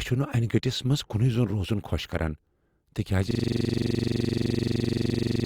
چُھنہٕ انہِ گٔٹِس منٛز کُنوے زوٚن روزن خۄش کران تِكیازِ